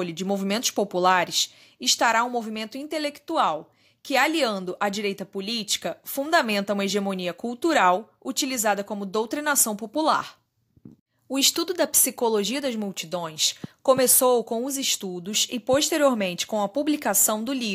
de movimentos populares, estará um movimento intelectual que, aliando a direita política, fundamenta uma hegemonia cultural utilizada como doutrinação popular. O estudo da psicologia das multidões começou com os estudos e, posteriormente, com a publicação do